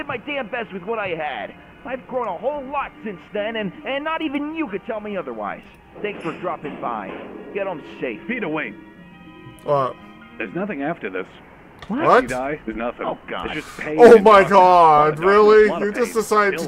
my damn best with what I had. I've grown a whole lot since then, and, and not even you could tell me otherwise. Thanks for dropping by. Get home safe. Peter, wait. What? There's nothing after this. What? Die, there's nothing. Oh, God. It's just pain oh, my God. Really? You just decided Still